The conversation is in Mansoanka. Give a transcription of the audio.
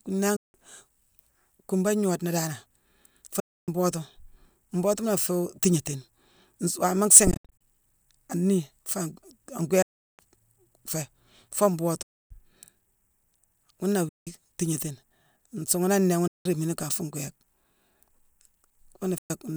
naangi-kumba ngnoodna danane, fuune mbootu, mbootuma la afuu tiignéétine. Nsu-waama nsiighine, anii faa ngwéékma féé foo mbootu. Ghuna awii tiignéétine. Nsuughune nane nnéé ghuna arémini ka fuu nghuna awii tiignéétine. Nsuughune nane nnéé ghune aréémini kafuu ngwéék. Wuuna féck